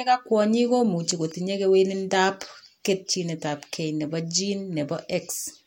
ak kwonyik komuchi kotinye kewelindop ketchinetabge nebo gene nebo X